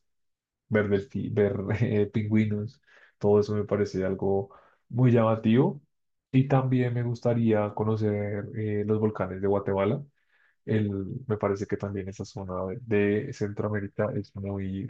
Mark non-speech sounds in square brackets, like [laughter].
ver, delfi- ver [laughs] eh, pingüinos, todo eso me parece algo muy llamativo. Y también me gustaría conocer eh, los volcanes de Guatemala. El, me parece que también esa zona de, de Centroamérica es muy